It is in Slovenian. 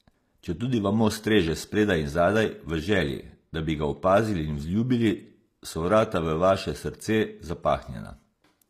Četudi vam mož streže spredaj in zadaj v želji, da bi ga opazili in vzljubili, so vrata v vaše srce zapahnjena.